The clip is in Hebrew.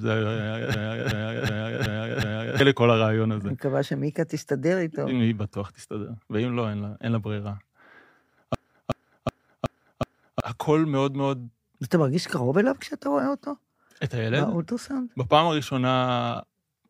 זה... אה, לכל הרעיון הזה. אני מקווה שמיקה תסתדר איתו. אם היא בטוח תסתדר, ואם לא, אין לה, אין לה ברירה. הכל מאוד מאוד... אתה מרגיש קרוב אליו כשאתה רואה אותו? את הילד? באולטרסאונד? בפעם הראשונה